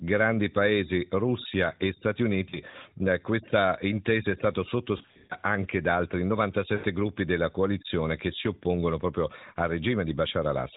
grandi paesi, Russia e Stati Uniti, eh, questa intesa è stata sottoscritta anche da altri 97 gruppi della coalizione che si oppongono proprio al regime di Bashar al-Assad.